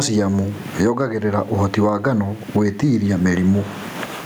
Potassiumu yongagĩrĩra ũhoti wa ngano gwĩtiria mĩrimũ.